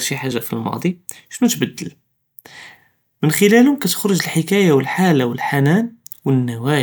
שי חאג'ה פאלמאדי שנו תבדל? מן דרךהם קטחרג אלחקאיה ואלחאלה ואלחנאן ואלנוואיה